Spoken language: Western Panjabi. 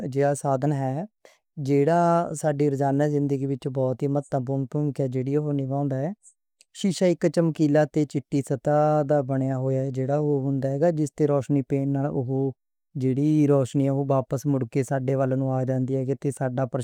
سادھن ہے، جیہڑا ساڈی روزانہ زندگی وچ بہت ہی مہتوپورن ہے۔ سیسہ اک چمکیلا تے سیدھی سطح تے بنایا ہویا ہے جس تے روشنی پہن دی ہے تے اوہ جیہڑی روشنی ہے واپس مُڑ کے ساڈے ول آ جاندی ہے، جیہڑا ساڈا